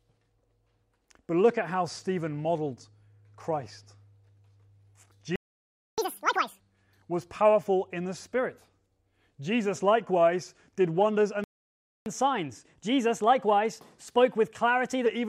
But look at how Stephen modeled Christ. Jesus, likewise, was powerful in the Spirit. Jesus likewise did wonders and signs. Jesus likewise spoke with clarity that even